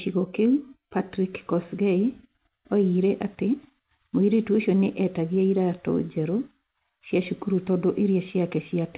gĩcigo kĩu Patiraki Kosgei oigire atĩ mũirĩtu ũcio nĩ etagia iratũ njerũ cia cukuru tondũ iria ciake cia